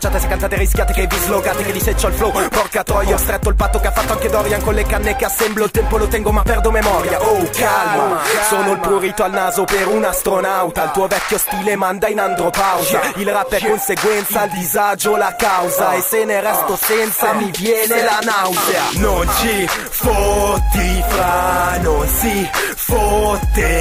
se cantate rischiate che vi slow slogate che di se c'ho il flow Porca troia ho stretto il patto che ha fatto anche Dorian Con le canne che assemblo il tempo lo tengo ma perdo memoria Oh calma, sono il prurito al naso per un astronauta Il tuo vecchio stile manda in andropausa Il rap è conseguenza, il disagio la causa ah. E se ne resto ah. senza mi viene la nausea ah. Non ci fotti fra, non si fotte